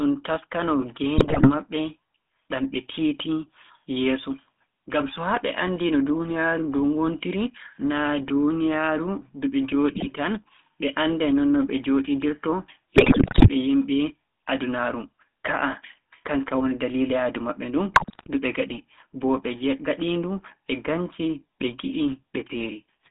anndugo.